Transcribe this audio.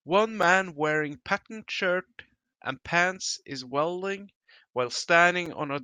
One man wearing patterned shirt and pants is welding while standing on a